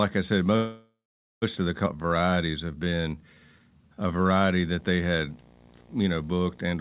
like I said, most of the calls varieties have been a variety that they had, you know, booked and